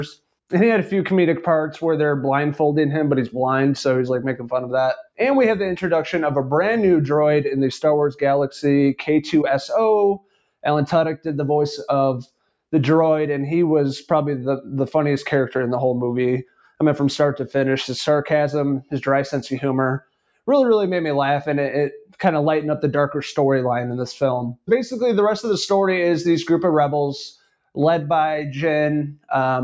And he had a few comedic parts where they're blindfolding him, but he's blind, so he's like making fun of that. And we have the introduction of a brand new droid in the Star Wars Galaxy K2SO. Alan Tudyk did the voice of the droid, and he was probably the, the funniest character in the whole movie. I mean, from start to finish, his sarcasm, his dry sense of humor really, really made me laugh, and it, it kind of lightened up the darker storyline in this film. Basically, the rest of the story is these group of rebels led by Jyn. Um,